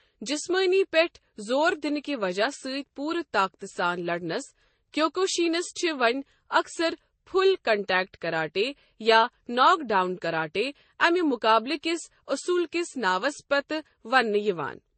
جسمٲنی پٮ۪ٹھ زور دِنہٕ کہِ وجہہ سۭتۍ پوٗرٕ طاقتہٕ سان لڑنس، کیوکوشینس چھِ وۄنۍ اکثر 'پُھل کنٹیکٹ کراٹے'، یا 'ناک ڈاؤن کراٹے' امہِ مقابلہٕ کِس اصول کِس ناوس پتہٕ وننہٕ یِوان۔